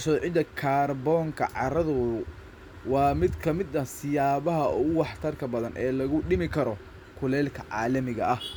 soocida kaarboonka carradu waa mid ka mid ah siyaabaha ugu waxtarka badan ee lagu dhimi karo kulaylka caalamiga ah.